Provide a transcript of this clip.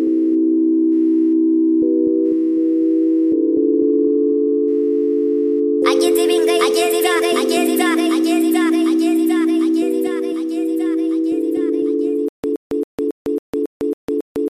All get that, all get that, all get that,